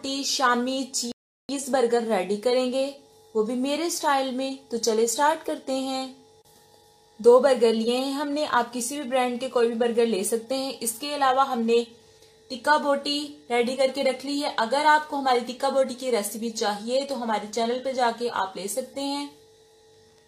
बोटी Shami cheese burger ready करेंगे वो भी मेरे स्टाइल में तो चले स्टार्ट करते हैं दो बर्गर लिए हैं हमने आप किसी भी ब्रांड के कोई भी बर्गर ले सकते हैं इसके अलावा हमने टिक्का बोटी रेडी करके रख ली है अगर आपको हमारी टिक्का बोटी की रेसिपी चाहिए तो हमारे चैनल पर जाके आप ले सकते हैं